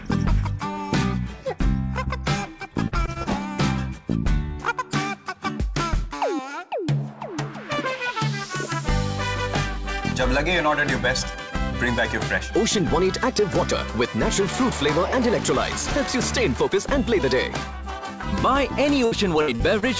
जब लगे you're not at your best, bring back your fresh. Ocean One 8 Active Water with natural fruit flavor and electrolytes helps you stay in focus and play the day. Buy any Ocean One 8 beverage